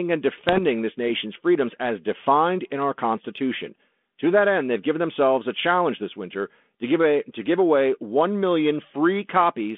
and defending this nation's freedoms as defined in our Constitution. To that end, they've given themselves a challenge this winter to give, a, to give away 1 million free copies